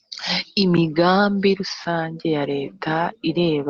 imigambi rusange ya leta ireba